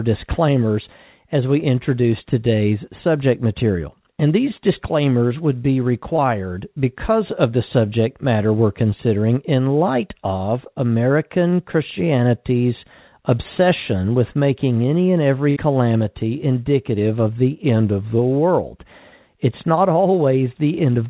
disclaimers as we introduce today's subject material. And these disclaimers would be required because of the subject matter we're considering in light of American Christianity's obsession with making any and every calamity indicative of the end of the world. It's not always the end of